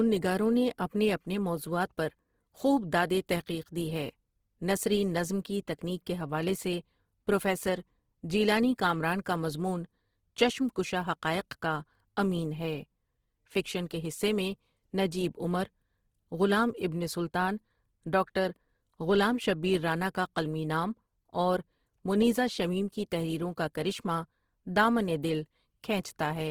نگاروں نے اپنے اپنے موضوعات پر خوب دادِ تحقیق دی ہے نثری نظم کی تکنیک کے حوالے سے پروفیسر جیلانی کامران کا مضمون چشم کشا حقائق کا امین ہے فکشن کے حصے میں نجیب عمر، غلام ابن سلطان ڈاکٹر غلام شبیر رانا کا قلمی نام اور منیزہ شمیم کی تحریروں کا کرشمہ دامنِ دِل کھینچتا ہے